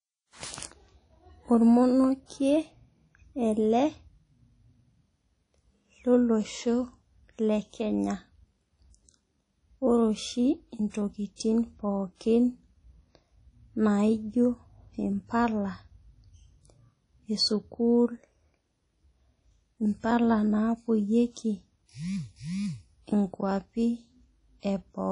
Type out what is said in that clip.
Ormonokie ele lo losho le Kenya. Ore oshi intokin pookin naijo mpala esukul Impala napoyieki inkuapi eboo